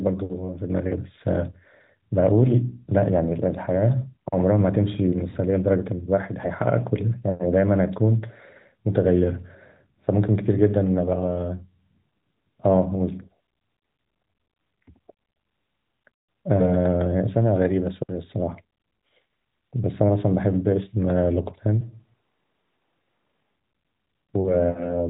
برضو في دماغي بس بقول لا يعني الحياة عمرها ما هتمشي مثالية لدرجة إن الواحد هيحقق كل يعني دايما هتكون متغيرة فممكن كتير جدا إن أبقى آه أقول آه هي أسامي غريبة شوية الصراحة بس أنا مثلا بحب اسم لقمان وموسى